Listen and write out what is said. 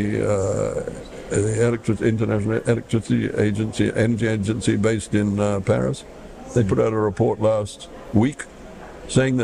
uh, the Electric International Electricity Agency, Energy Agency based in Paris, they put out a report last week saying